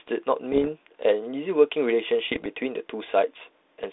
did not mean an easy working relationship between the two sides and